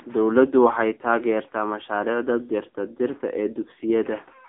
Dawladdu waxay taageertaa mashaariicda dhirta dhirta ee dugsiyada.